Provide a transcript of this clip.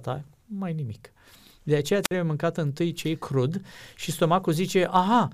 salata? Mai nimic. De aceea trebuie mâncat întâi ce e crud și stomacul zice, aha,